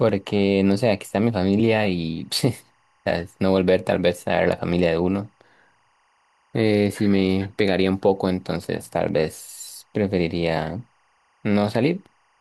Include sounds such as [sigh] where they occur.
Porque, no sé, aquí está mi familia y [laughs] ¿sabes? no volver tal vez a ver la familia de uno. Eh, sí me pegaría un poco, entonces tal vez preferiría no salir,